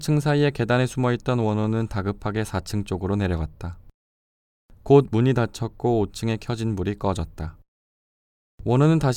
층 사이에 계단에 숨어있던 원호는 다급하게 4층 쪽으로 내려갔다. 곧 문이 닫혔고 5층에 켜진 불이 꺼졌다. 원호는 다시